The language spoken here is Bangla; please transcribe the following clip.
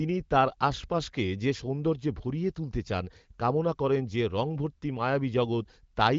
তিনি তাঁর আশপাশকে যে সৌন্দর্যে ভরিয়ে তুলতে চান, কামনা করেন যে রঙভর্তি মায়াবি জগত তাইই